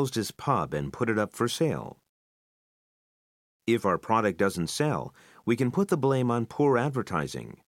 his pub and put it up for sale. If our product doesn't sell, we can put the blame on poor advertising.